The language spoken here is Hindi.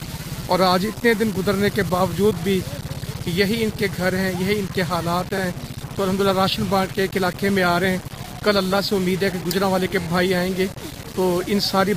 और आज इतने दिन गुजरने के बावजूद भी यही इनके घर हैं यही इनके हालात हैं तो अलहमदिल्ला राशन बांट के एक इलाके में आ रहे हैं कल अल्लाह से उम्मीद है कि गुजरा वाले के भाई आएंगे तो इन सारी